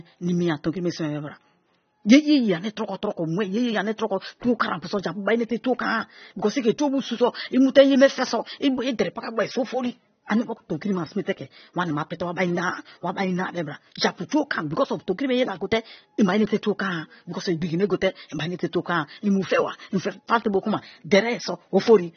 nimiya tomikiri me simeribe bra. Yeye ye ane troko troko, Yeye ye ane troko tuwo koin troko apu so japu bai inete tuwo kon-a because i ke tuwo bio su so i mu te ye me fe so i deri pakam boe so ofori me moku tomikiri me ani sime te wani ma prite wabari ina-a bebra japu tuwo koin because of tomikiri me ye lai gote i bia inete tuwo kon-a because igbigi me gote i bai inete tuwo kon-a i mu feba i fefam te bokuma derie ye so ofori,